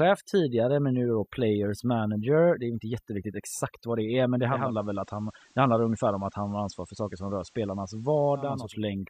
tidigare men nu då players manager. Det är inte jätteviktigt exakt vad det är men det handlar väl att han, det handlar ungefär om att han har ansvar för saker som rör spelarnas vardag, någon sorts länk